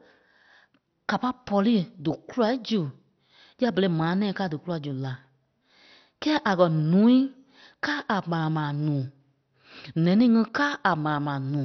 ka pâi pɔ̂ri dí kûlai zu yɛ̂ɛ berei maa nɛ̃ɛi ká dú kúla zu lai. Kɛ́, a kɛ̀ ǹúui káa a mãla mãla nuu, nɛnîi ŋí káa a mãla mãla nuu,